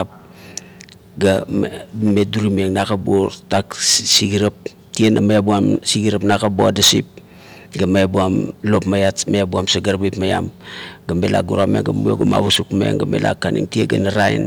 ga mame duri nakap buo tatak sigarap tie la meabuam sigarap nakap bo adasip ga meabuam lop maiam, meabuam sagarabip maiam ga mela gura meng ga mumio ga mavusuk meng ga mela kakanim tie ga nanain